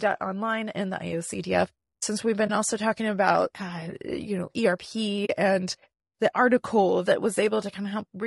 icbt.online and the IOCDF since we've been also talking about, uh, you know, ERP and the article that was able to kind of help bring